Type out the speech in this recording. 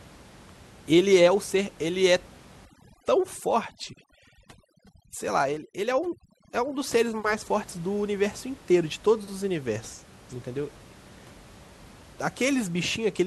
Ele é o ser, ele é tão forte. Sei lá, ele, ele é um, é um dos seres mais fortes do universo inteiro, de todos os universos, entendeu? Aqueles bichinhos, aqueles